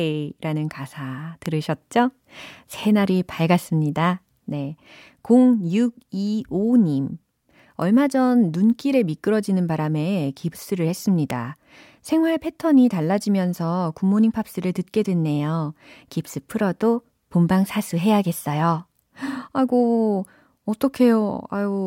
라는 가사 들으셨죠? 새날이 밝았습니다. 네. 0625님. 얼마 전 눈길에 미끄러지는 바람에 깁스를 했습니다. 생활 패턴이 달라지면서 굿모닝 팝스를 듣게 됐네요. 깁스 풀어도 본방 사수 해야겠어요. 아이고, 어떡해요. 아유,